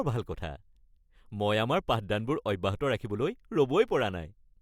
ভাল কথা! মই আমাৰ পাঠদানবোৰ অব্যাহত ৰাখিবলৈ ৰ’বই পৰা নাই।